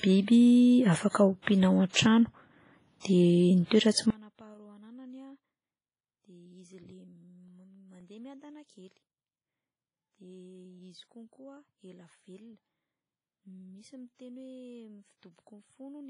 biby afaka ompiana ao an-trano, de ny toetra tsy manam-paharoa ananany a de izy le ma- mandeha miadana kely, de izy konko a ela velona, misy miteny hoe ny fidoboky ny fony hono